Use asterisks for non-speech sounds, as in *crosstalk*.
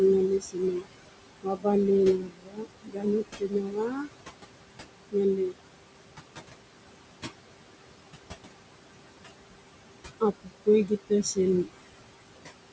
sangali siin no abia leng arara. Bia no tinaxa ngali *unintelligible* gita siin